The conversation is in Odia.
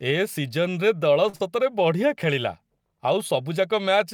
ଏ ସିଜନ୍‌ରେ ଦଳ ସତରେ ବଢ଼ିଆ ଖେଳିଲା, ଆଉ ସବୁଯାକ ମ୍ୟାଚ୍